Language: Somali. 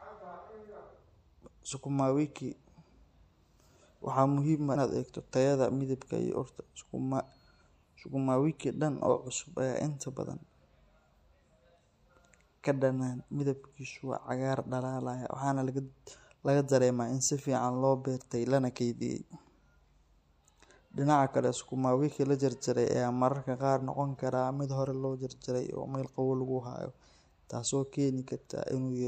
oo cusub ayaa inta badan ka dhanaan, midabkiisu waa cagaar dhalaalaya, waxaana laga dareemaa in si fiican loo beertay lana kaydiyay. Dhinaca kale, sukuma wiki la jarjaray ayaa mararka qaar noqon kara mid hore loo jarjaray oo meel qabow lagu hayo, taasoo keeni karta in uu